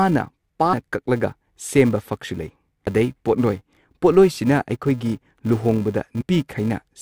ꯄꯥꯅ ꯀꯛꯂꯒ ꯁꯦꯝꯕ ꯐꯛꯁꯨ ꯂꯩ ꯑꯗꯩ ꯄꯣꯠꯂꯣꯏ ꯄꯣꯠꯂꯣꯏꯁꯤꯅ ꯑꯩꯈꯣꯏꯒꯤ ꯂꯨꯍꯣꯡꯕꯗ ꯅꯨꯄꯤꯈꯩꯅ